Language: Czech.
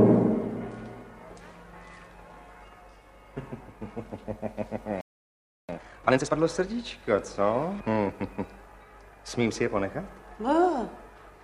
panence spadlo srdíčko, co? Hm, hm, hm. Smím si je ponechat? No,